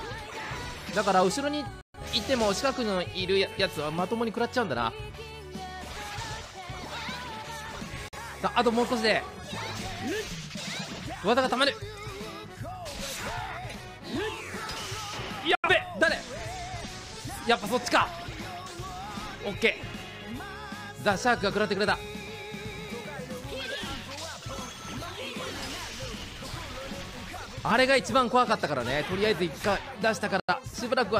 だから後ろにいても近くのいるやつはまともに食らっちゃうんだなさああともう少しで技がたまるやべ誰やっぱそっちかオッケーザ・シャークが食らってくれたあれが一番怖かったからねとりあえず1回出したからしばらくは